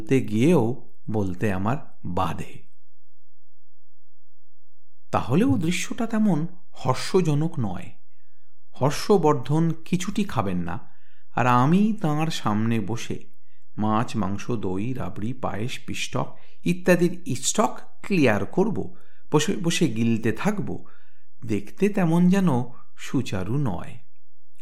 গিয়েও বলতে আমার বাধে তাহলেও দৃশ্যটা তেমন হর্ষজনক নয় হর্ষবর্ধন কিছুটি খাবেন না আর আমি তাঁর সামনে বসে মাছ মাংস দই রাবড়ি পায়েস পিষ্টক ইত্যাদির স্টক ক্লিয়ার করব বসে বসে গিলতে থাকব দেখতে তেমন যেন সুচারু নয়